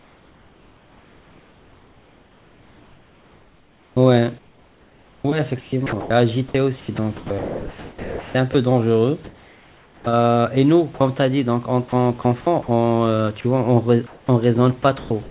ouais. Oui, effectivement, et agité aussi, donc euh, c'était c'était un peu dangereux. Euh, et nous, comme tu as dit, donc en tant qu'enfant, on, euh, tu vois, on, rais- on raisonne pas trop.